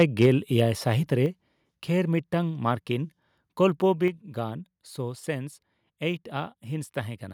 ᱜᱮᱞ ᱮᱭᱟᱭ ᱥᱟᱹᱦᱤᱛ ᱨᱮ ᱠᱷᱮᱨ ᱢᱤᱫᱴᱟᱝ ᱢᱟᱨᱠᱤᱱ ᱠᱚᱞᱯᱚᱵᱤᱜᱽᱜᱟᱱ ᱥᱳ ᱥᱮᱱᱥ ᱮᱭᱤᱴ ᱟᱜ ᱦᱤᱸᱥ ᱛᱟᱦᱮᱸᱠᱟᱱᱟ